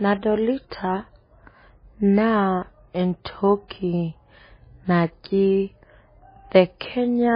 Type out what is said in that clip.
nadolita na entoki naji the kenya